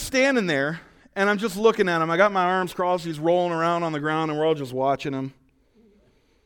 standing there, and I'm just looking at him. I got my arms crossed. He's rolling around on the ground, and we're all just watching him.